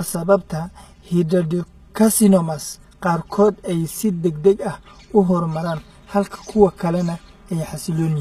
sababta hidradenocarcinomas qaarkood ay si degdeg ah u horumaraan halka kuwa kalena ay xasilloon